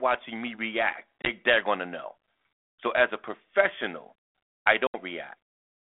watching me react. They, they're going to know. So as a professional, I don't react.